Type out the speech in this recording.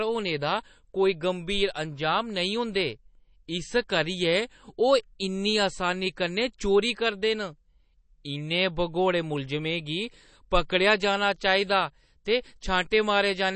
होने दा कोई गंभीर अंजाम नेईं होंदे, इस करियै ओह् इन्नी असानी कन्नै चोरी करदे न। इʼनें भगौड़े मुलजमें गी पकड़ेआ जाना चाहिदा ते छांटे मारे जाने